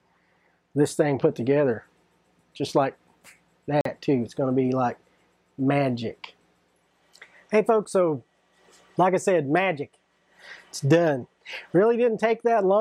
this thing put together. Just like that too. It's going to be like magic. Hey folks, so like I said, magic. It's done. Really didn't take that long